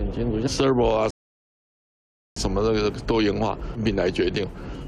很清楚，像 c e r v o 啊什么的多元化，品来决定。